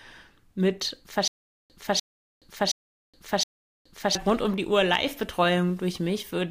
mit rund um die Uhr Live-Betreuung durch mich für